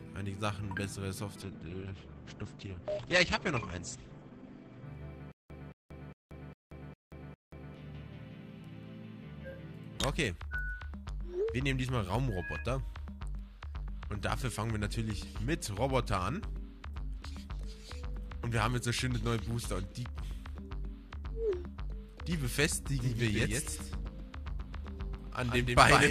Einige Sachen, bessere Software, äh, Stofftiere. Ja, ich habe ja noch eins. Okay. Wir nehmen diesmal Raumroboter. Und dafür fangen wir natürlich mit Roboter an. Und wir haben jetzt so schöne neue Booster. Und die... Die befestigen wir jetzt an den Beinen.